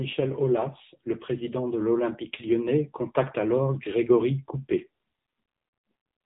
Jean-Michel Aulas, le président de l'Olympique lyonnais, contacte alors Grégory Coupet.